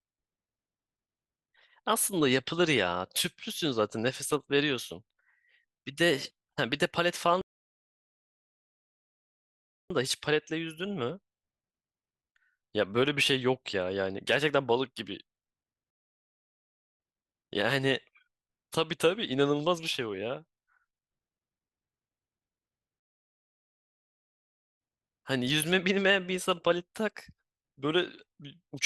Aslında yapılır ya. Tüplüsün zaten nefes alıp veriyorsun. Bir de ha, bir de palet falan da hiç paletle yüzdün mü? Ya böyle bir şey yok ya yani. Gerçekten balık gibi. Yani tabii tabii inanılmaz bir şey o ya. Hani yüzme bilmeyen bir insan palet tak. Böyle